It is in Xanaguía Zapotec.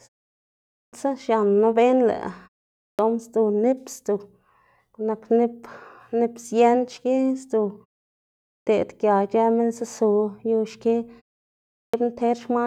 asnc̲h̲a x̱an noben lëꞌ mardom sdzu nip sdzu, nak nip nip siend xki sdzu idëꞌd gia ic̲h̲ë minn zesu yu xki, gibla nter xman